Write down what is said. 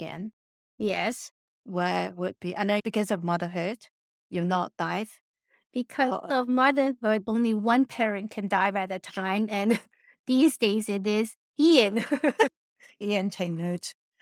again, yes, where would be? I know because of motherhood, you are not dive. Because oh. of motherhood, only one parent can dive at a time. And these days it is Ian. Ian, take note.